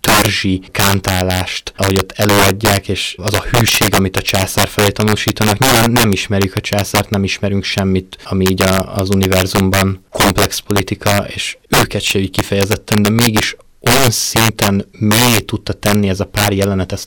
törzsi kántálást, ahogy ott előadják, és az a hűség, amit a császár felé tanúsítanak. Nyilván nem ismerjük a császárt, nem ismerünk semmit, ami így a, az univerzumban komplex politika, és őket se így kifejezetten, de mégis olyan szinten mélyé tudta tenni ez a pár jelenet, ezt